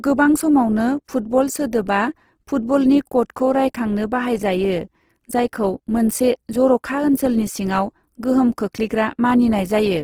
गोबां समावनो, 'फुटबल' सोदोबा फुटबलनि क'डखौ रायखांनो बाहायजायो, जायखौ मोनसे जर'खा ओनसोलनि सिङाव गोहोम खोख्लैग्रा मानिनाय जायो।